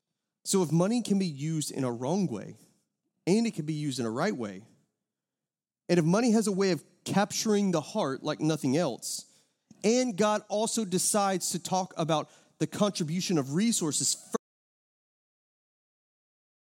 So, if money can be used in a wrong way, and it can be used in a right way. And if money has a way of capturing the heart like nothing else, and God also decides to talk about the contribution of resources